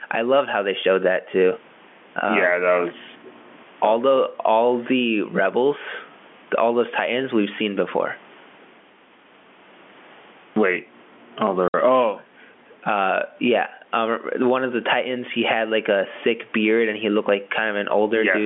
I loved how they showed that too. Um, yeah, that was. all the all the rebels, all those titans we've seen before. Wait, all the oh uh, yeah. Um, one of the Titans, he had like a thick beard and he looked like kind of an older yeah.